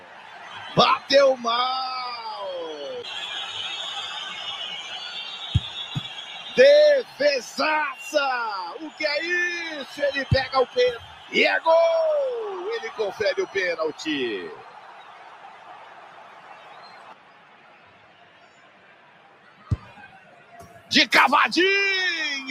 Bateu mal. Defesaça! O que é isso? Ele pega o pênalti e é gol! Ele confere o pênalti. de cavadinha!